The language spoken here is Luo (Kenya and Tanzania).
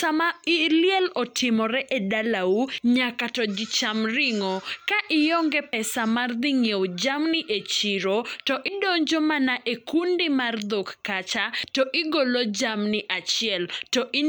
sama liel otimore e dalau, nyaka to ji cham ring'o. Ka ionge pesa mar dhi ng'iewo jamni e chiro, to idonjo mana e kundi mar dhok kacha do igolo jamni achiel to